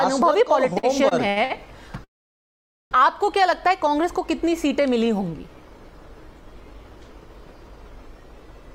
अनुभवी पॉलिटिशियन है आपको क्या लगता है कांग्रेस को कितनी सीटें मिली होंगी